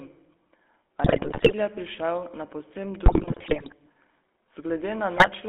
a je do cilja prišel na povsem drug način, z, glede na